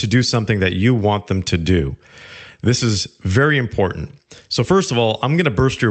to do something that you want them to do? This is very important. So, first of all, I'm going to burst your